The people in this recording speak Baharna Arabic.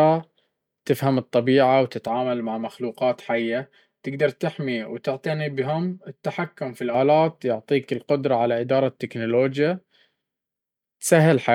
تفهم الطبيعة وتتعامل مع مخلوقات حية، تقدر تحمي وتعتني بهم. التحكم في الآلات يعطيك القدرة على إدارة التكنولوجيا، تسهل